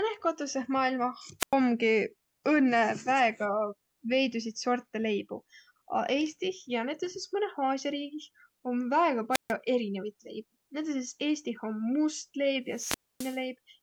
Mõnõh kotussõh maailmah omgi õnnõ väega veidüsit sortõ leibu, a Eestih ja näütüses mõnõh Aasia riigih om väega erinevit leibi. Näütüses Eestih om must leib siimneleib